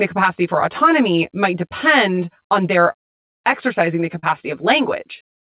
the capacity for autonomy might depend on their exercising the capacity of language.